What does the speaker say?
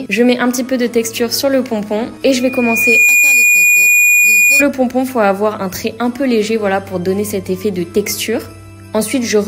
je mets un petit peu de texture sur le pompon et je vais commencer à faire les contours. Donc pour le pompon, il faut avoir un trait un peu léger voilà pour donner cet effet de texture. Ensuite, je